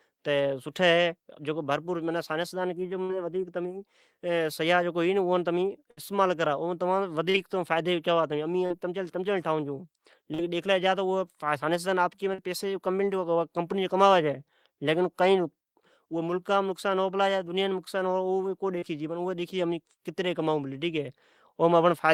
۔سائینسدان کئی چھے تمین شیا ودیک استعمال کرا اے شیا تمچے لے ھے۔ سائینس دان پیسی کمائی چھے اوئ کمپنی لے اوم فائیدی